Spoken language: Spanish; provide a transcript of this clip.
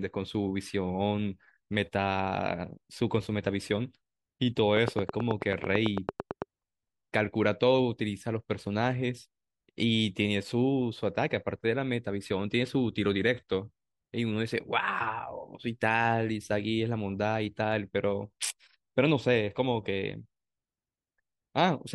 Con su visión, meta, su, con su metavisión y todo eso. Es como que rey calcula todo, utiliza los personajes y tiene su, su ataque, aparte de la metavisión, tiene su tiro directo. Y uno dice, wow, soy tal, y Sagi es la bondad y tal, pero, pero no sé, es como que, ah, o